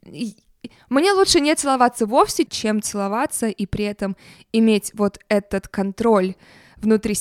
мне лучше не целоваться вовсе, чем целоваться и при этом иметь вот этот контроль внутри